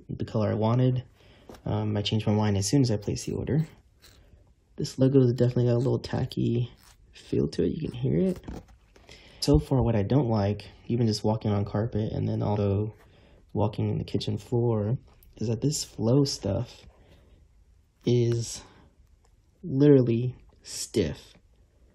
the color I wanted. Um, I changed my mind as soon as I placed the order. This logo is definitely got a little tacky feel to it. You can hear it. so far, what I don't like, even just walking on carpet and then also walking in the kitchen floor, is that this flow stuff is literally stiff.